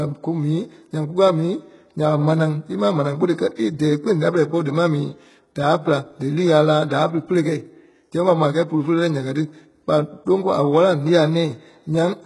wɛli ku mii nyaŋ kùkaa mii nya ɓa manaa. Í pa manaa tóu-ɓɔ kɛi, í dɛ́ɛ kpîŋ nîa-pɛlɛi pɔ́ dímaa mii daâi pela. Dílii a láa. Daâi pili pɛ́lɛ kɛi. Sɛŋ kwa mò maa a kɛ́ɛ pulu fe lɛ́lɛɛ-ní ya káa tí. ɓa loŋ kɔri a walaŋ lii a nɛ̃ɛ nyaŋ